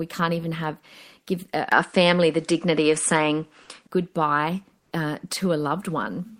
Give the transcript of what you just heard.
we can't even have give a, a family the dignity of saying goodbye uh, to a loved one